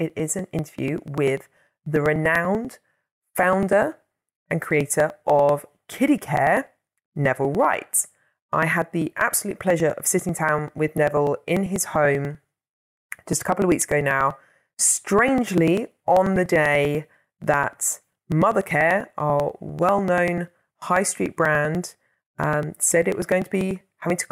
it is an interview with the renowned founder and creator of Kiddicare, Neville Wright. I had the absolute pleasure of sitting down with Neville in his home just a couple of weeks ago now, strangely on the day that Mothercare, our well known high street brand, um, said it was going to be having to